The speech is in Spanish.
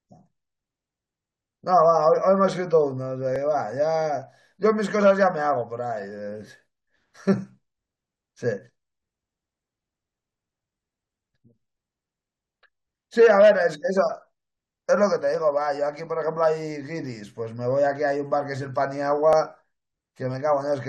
No, va, hoy, hoy me he escrito uno, o sea que va, ya. Yo mis cosas ya me hago por ahí. eh. Sí. Sí, a ver, es- eso, Es lo que te digo, va, yo aquí, por ejemplo, hay guiris, pues me voy aquí, hay un bar que es el pan y agua, que me cago en Dios, que